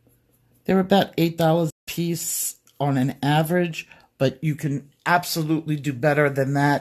They're about $8 piece on an average, but you can absolutely do better than that